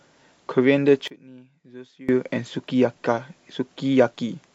Coriander Chutney Zosui and Sukiyaki